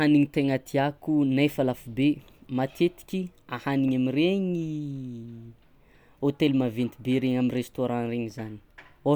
ahanigny taigna tiako naifa lafo be: matetiky ahanigny amiregny hôtely maventy be regny, amy restaurant regny zany